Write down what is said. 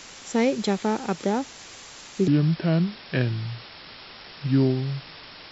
Syed Jaafar Albar William Tan and Yeo